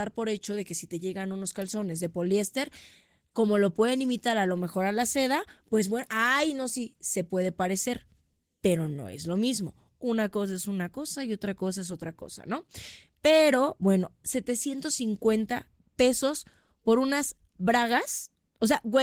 dar por hecho de que si te llegan unos calzones de poliéster, como lo pueden imitar a lo mejor a la seda, pues bueno, ay, no, sí, se puede parecer, pero no es lo mismo. Una cosa es una cosa y otra cosa es otra cosa, ¿no? Pero bueno, 750 pesos por unas bragas. O sea, güey,